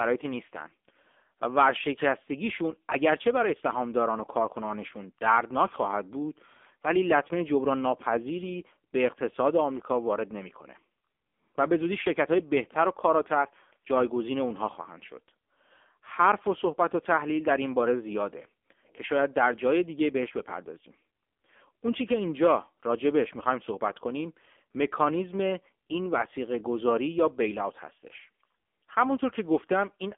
شرایطی نیستند و ورشکستگیشون اگرچه برای سهامداران و کارکنانشون دردناک خواهد بود ولی لطمه جبران ناپذیری به اقتصاد آمریکا وارد نمیکنه و به زودی شرکت های بهتر و کاراتر جایگزین اونها خواهند شد حرف و صحبت و تحلیل در این باره زیاده که شاید در جای دیگه بهش بپردازیم اون چی که اینجا راجبش میخوایم صحبت کنیم مکانیزم این وسیقه گذاری یا بیلاوت هستش همونطور که گفتم این